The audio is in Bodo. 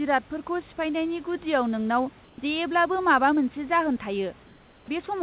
जिरादफोरखौ सिफायनायनि गुदियाव नोंनाव जेब्लाबो माबा मोनसे जाहोन थायो। बे समाव